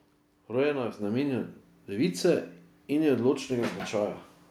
Rojena je v znamenju device in je odločnega značaja.